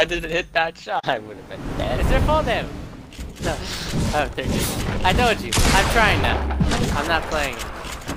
didn't hit that shot, I would have been dead. Is there fall damage? No. Oh, there it is. I told you. I'm trying now. I'm not playing it.